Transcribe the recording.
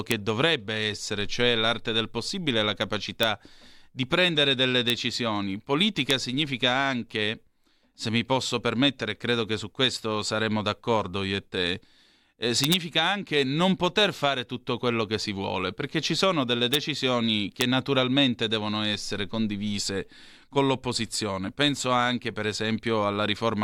che dovrebbe essere, cioè l'arte del possibile la capacità di prendere delle decisioni. Politica significa anche, se mi posso permettere, credo che su questo saremo d'accordo io e te, eh, significa anche non poter fare tutto quello che si vuole, perché ci sono delle decisioni che naturalmente devono essere condivise con l'opposizione. Penso anche, per esempio, alla riforma